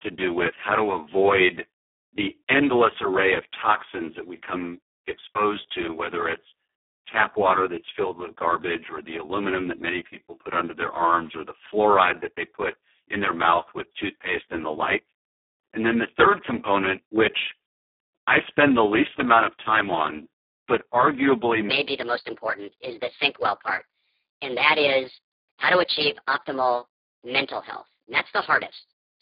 to do with how to avoid the endless array of toxins that we come exposed to, whether it's tap water that's filled with garbage or the aluminum that many people put under their arms or the fluoride that they put in their mouth with toothpaste and the like. And then the third component, which I spend the least amount of time on but arguably maybe the most important is the think well part. And that is how to achieve optimal mental health. And that's the hardest. It's